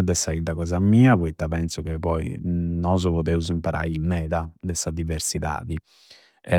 de sa bidda cosa mia poitta penzu che poi nosu podeusu imparai meda de sa diversidadi.